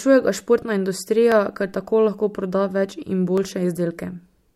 ga športna industrija, ker tako lahko proda več in boljše izdelke.